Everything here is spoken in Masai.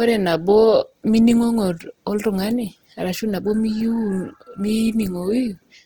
ore nabo mining'ong'o oltung'ani ashu miyouuu nining'oyuyu